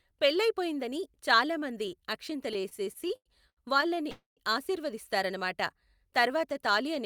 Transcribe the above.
పెళ్ళయిపోయిందని చాలా మంది అక్షింతలేసెసి వాళ్ళని ఆశీర్వదరిస్తారన్నమాట. తర్వాత తాళి అనే